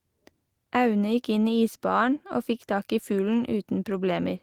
Aune gikk inn i isbaren og fikk tak i fuglen uten problemer.